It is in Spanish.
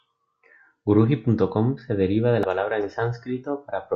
Guruji.com se deriva de la palabra en sánscrito para